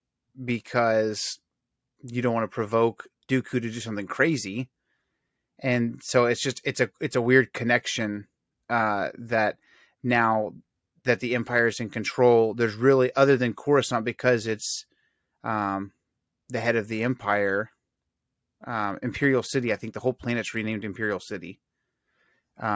because you don't want to provoke Dooku to do something crazy, and so it's just it's a it's a weird connection uh, that now that the Empire is in control, there's really other than Coruscant because it's um, the head of the Empire um, Imperial City. I think the whole planet's renamed Imperial City.